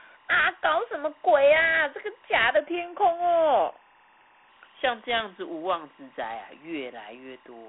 啊！搞什么鬼啊？这个假的天空哦！像这样子无妄之灾啊，越来越多。